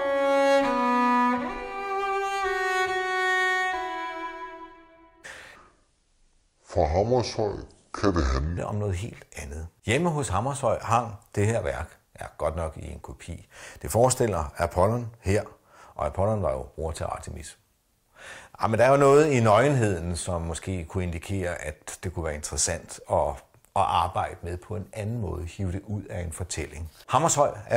For Hammershøj kan det handle om noget helt andet. Hjemme hos Hammershøj hang det her værk, ja, godt nok i en kopi. Det forestiller Apollon her, og Apollon var jo bror til Artemis. Ja, ah, men der er jo noget i nøgenheden, som måske kunne indikere, at det kunne være interessant at at arbejde med på en anden måde, hive det ud af en fortælling. Hammershøj